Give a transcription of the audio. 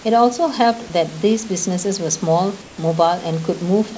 IT also helped that these businesses were small mobile and could move